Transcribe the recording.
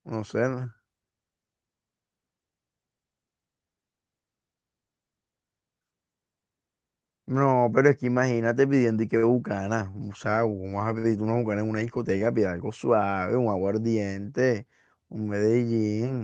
No sé, no. No, pero es que imagínate pidiendo y que bucana. O sea, ¿cómo vas a pedir una bucana en una discoteca? Pide algo suave, un aguardiente, un Medellín.